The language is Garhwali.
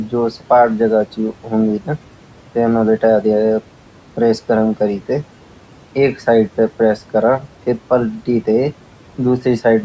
जो सपाट जगह होंदी ना तेमा लेटा दिया प्राइस ग्राम करी ते एक साइड साई प्राइस करा फिर पलटी ते दूसरी साइड